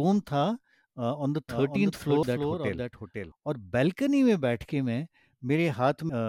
room था on the thirteen floor that hotel और balcony में बैठ के मैं मेरे हाथ uh,